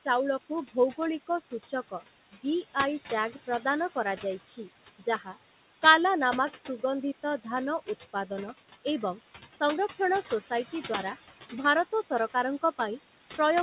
ଚାଉଳକୁ ଭୌଗୋଳିକ ସୂଚକ ଜିଆଇ ଟ୍ୟାଗ୍ ପ୍ରଦାନ କରାଯାଇଛି, ଯାହା କାଲାନାମାକ୍ ସୁଗନ୍ଧିତ ଧାନ ଉତ୍ପାଦନ ଏବଂ ସଂରକ୍ଷଣ ସୋସାଇଟି ଦ୍ୱାରା ଭାରତ ସରକାରଙ୍କ ପାଇଁ ପ୍ରୟୋଗ